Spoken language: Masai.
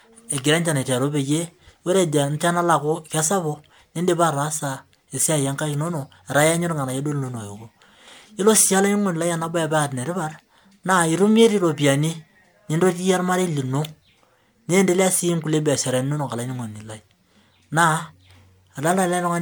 eton egira enchan ajo aiteru ore pejo alo aiteru indipa esiai onkaik inonok metaa iyilo si olaininingoni lai enabae pa enetipat na itum iropiyiani nintotie ormarei lino niendelea si nkulie biasharani inonok olaininingoni lai idolta eletungani